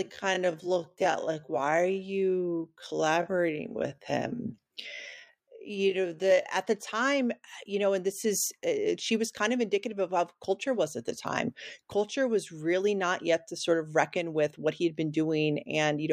kind of looked at like, why are you collaborating with him? you know that at the time you know and this is uh, she was kind of indicative of how culture was at the time culture was really not yet to sort of reckon with what he had been doing and you know